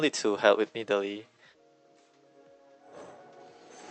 two health with Nidalee.